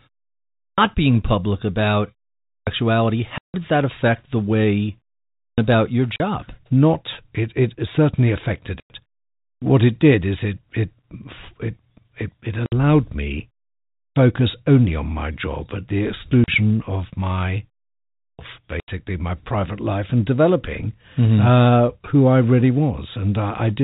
not being public about sexuality, how did that affect the way about your job? Not it. It certainly affected it. what it did is it it it it, it allowed me focus only on my job at the exclusion of my self, basically my private life, and developing mm-hmm. uh, who I really was. And I, I did